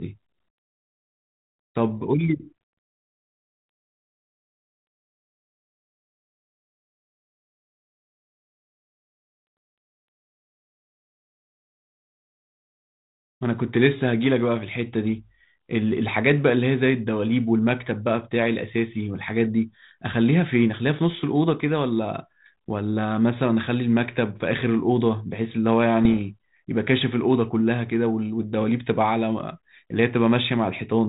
دي طب قول لي انا كنت لسه هجيلك بقى في الحتة دي ال- الحاجات بقى اللي هي زي الدواليب والمكتب بقى بتاعي الاساسي والحاجات دي اخليها فين اخليها في نص الأوضة كده ولا ولا مثلا اخلي المكتب في آخر الأوضة بحيث اللي هو يعني يبقى كاشف الأوضة كلها كده وال- والدواليب تبقى على اللي هي تبقى ماشية مع الحيطان